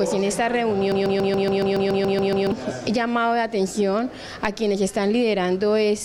pues en esta reunión llamado de atención a quienes están liderando